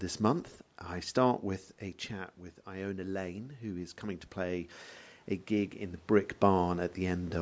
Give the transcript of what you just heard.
this month. I start with a chat with Iona Lane, who is coming to play a gig in the Brick Barn at the end